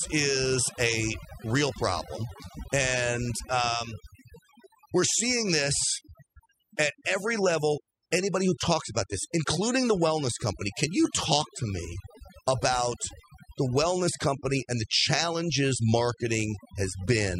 is a real problem. And um, we're seeing this at every level. Anybody who talks about this, including the wellness company, can you talk to me about the wellness company and the challenges marketing has been